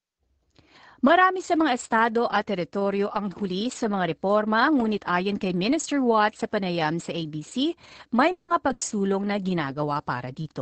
Marami sa mga estado at teritoryo ang huli sa mga reforma, ngunit ayon kay Minister Watt sa panayam sa ABC, may mga pagsulong na ginagawa para dito.